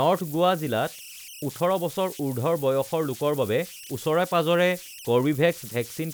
north Goa জিলাত ওঠৰ বছৰ উৰ্ধ্বৰ লোকৰ বাবে ওচৰে-পাঁজৰে কৰ্বীভেক্স ভেকচিন